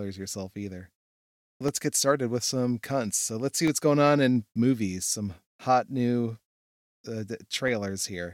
yourself either. Let's get started with some cunts. So let's see what's going on in movies, some hot new uh, trailers here.